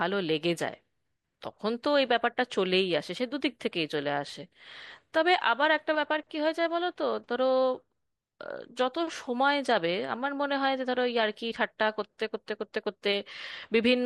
ভালো লেগে যায় তখন তো এই ব্যাপারটা চলেই আসে সে দুদিক থেকেই চলে আসে তবে আবার একটা ব্যাপার কি হয়ে যায় বলো তো ধরো আহ, যত সময় যাবে আমার মনে হয় যে ধরো ইয়ার্কি ঠাট্টা করতে করতে করতে করতে বিভিন্ন